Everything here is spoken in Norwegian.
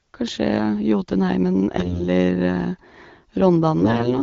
Kanskje Jotunheimen eller Rondane eller noe.